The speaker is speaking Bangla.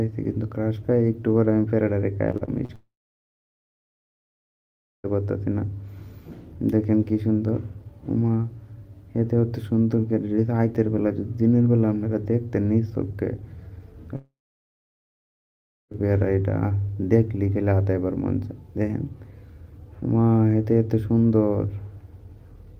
খাইছি কিন্তু ক্রাশ খাই একটু পরে আমি প্যারাটারে খাইলাম পারতাছি না দেখেন কি সুন্দর উমা এতে অত সুন্দর করে হাইতের বেলা যদি দিনের বেলা আপনারা দেখতেন নিজ চোখকে তাহলে পেয়ারা এটা দেখলি খেলে হাতে এবার মন দেখেন মা এতে এত সুন্দর